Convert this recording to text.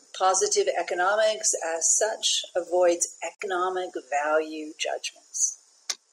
Positive economics as such avoids economic value judgements.